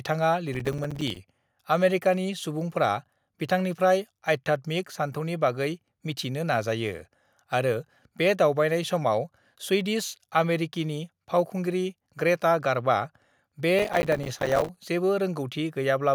बिथाङा लिरदोंमोन दि आमेरिकानि सुबुंफ्रा बिथांनिफ्राय आध्यात्मिक सानथौनि बागै मिथिनो नाजायो आरो बे दावबायनाय समाव स्वीडिश-आमेरिकीनि फावखुंग्रि ग्रेटा गार्ब'आ बे आयदानि सायाव जेबो रोंगौथि गैयाब्लाबो